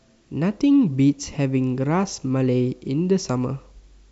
Nothing Beats having Gras Malai in The Summer